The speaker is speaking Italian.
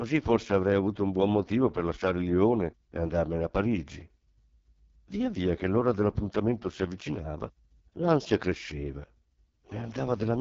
Così forse avrei avuto un buon motivo per lasciare Lione e andarmene a Parigi. Via via che l'ora dell'appuntamento si avvicinava, l'ansia cresceva. Ne andava della